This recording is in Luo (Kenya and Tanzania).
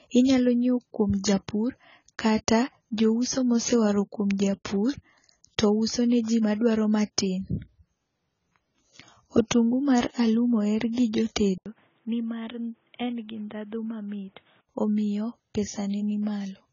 inyalo nyiew kuom japur kata jouso ma osewaro kuom japur to uso ne ji madwaro matin. Otungu mar alum oher gi jotedo nimar en gi dhadho mamit. Omiyo pesa ne ni malo.